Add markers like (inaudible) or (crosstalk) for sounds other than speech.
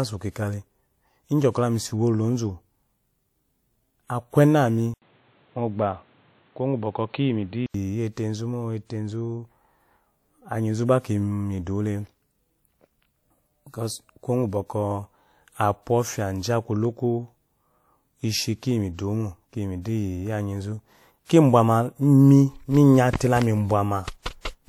kikale igyi ɔnye kmiso iwollozu aku enewami mogba kumo gu bwɔkwɔ kiyi midu vetezu mo ete zu etezu anyizu gba kivimiduwule because kuwo gu bwɔkwɔ apuofia ji aku luku ishi kiyimidumo kiyi midu yi anyizu imi minyate (noise) lami bwama